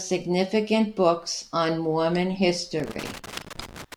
significant books on Mormon history.